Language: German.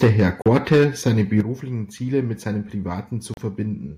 Herr Korte seine beruflichen Ziele mit seinen privaten zu verbinden.